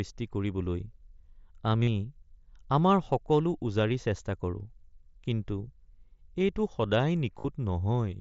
সৃষ্টি কৰিবলৈ আমি আমাৰ উজাৰি চেষ্টা কৰোঁ, কিন্তু এইটো সদায় নিখুঁত নহয়।